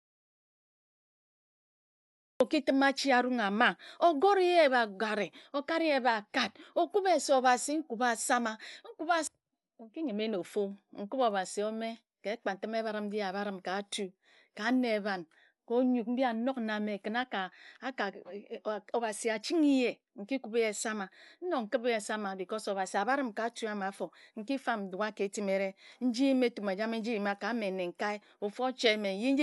okitim achi arung ama ogori ye ba agore okari ye ba akard okube se obasi ome ka ekpatim ebarim nji abarim ka atu ka nne eban ka onyuk mbi anok na mme kin aka aka obasi achinghi ye nkikub ye sama nnok nkub ye sama because obasi abrim ka atu amafor nkifab ndua ke etime ere nji yim etum ejama nji nyima ka mme nekae ofu ache mme nyim